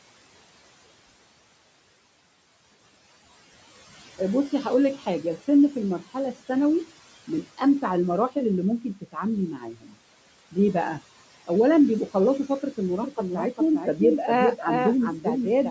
بصي هقول لك حاجة السن في المرحلة الثانوي من أمتع المراحل اللي ممكن تتعاملي معاهم ليه بقى؟ أولا بيبقوا خلصوا فترة المراهقة بتاعتهم فبيبقى عندهم استعداد